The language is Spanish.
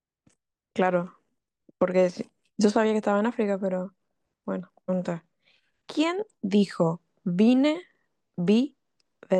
Claro, Porque sí, yo sabía que estaba en África, pero bueno, pregunta. ¿Quién dijo vine, vi,